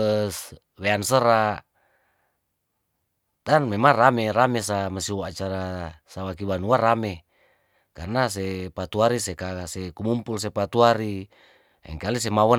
pes wean sera' tan mema rame- rame sa mesuwo acara sawaki eanua rame karna se patuari seka se kumupul se patuari lengkali se